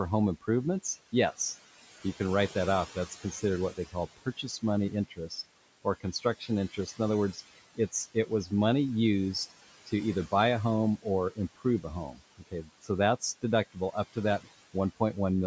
home improvements, yes, you can write that off. That's considered what they call purchase money interest or construction interest. In other words, it's it was money used to either buy a home or improve a home. Okay, so that's deductible up to that 1.1